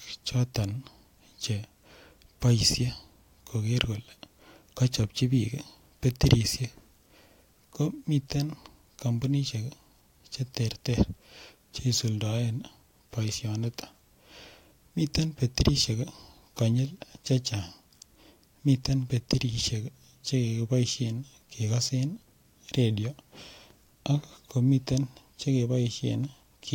choton che boishe koker kole kachopchi biik betirishek ko miten kampunishek cheterter che isuldoen boishonito miten betirishek konyil chechang' miten betirishek chekiboishen en kekosen radio ak komiten chekiboishen